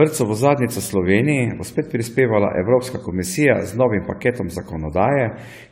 Brco v zadnjico Sloveniji bo spet prispevala evropska komisija z novim paketom zakonodaje,